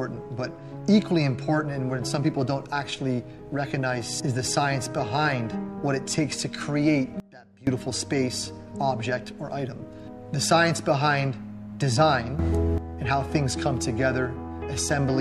important, but equally important and what some people don't actually recognize is the science behind what it takes to create that beautiful space, object, or item. The science behind design and how things come together, assembly,